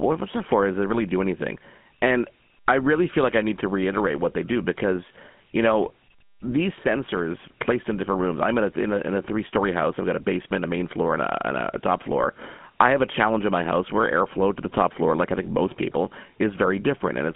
what's that for? Does it really do anything? And I really feel like I need to reiterate what they do because, you know, these sensors placed in different rooms. I'm in a, in a, in a three story house. I've got a basement, a main floor, and a, and a top floor. I have a challenge in my house where airflow to the top floor, like I think most people, is very different, and it's